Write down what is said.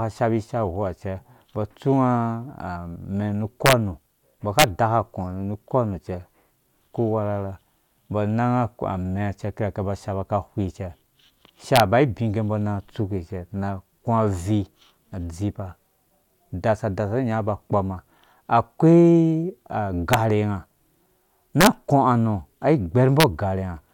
aka ashapi ishaa uwou ha cɛ umbɔ atsu unga amɛ nu ukwanu umbɔ aka qadaka akɔɔ nu ukwanu cɛ ku uwarara umbɔ anang amɛɛ kirakɛ umbɔ aka ashapa ka ahwii cɛ ishaa iba iki ibingge umbɔ ananga atsuke cɛ na aku avii adzipa adasa dasa ungo inyaɔ ada akpɔma akoi a garhe unga na akɔɔ ha nɔ ai igbɛrhmbɔ agarhunga